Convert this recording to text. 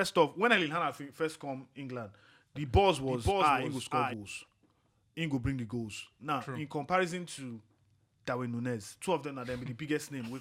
off, when Erling Haaland first come England, the buzz was ah, Ingo score goals, Ingo bring the goals. Now, True. in comparison to Darwin Nunez, two of them are the biggest name we